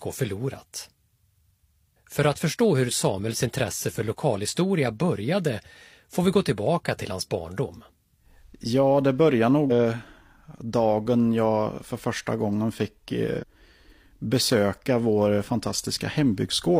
gå förlorat. För att förstå hur Samuels intresse för lokalhistoria började får vi gå tillbaka till hans barndom. Ja, det börjar nog eh, dagen jag för första gången fick eh, besöka vår fantastiska hembygdsgård,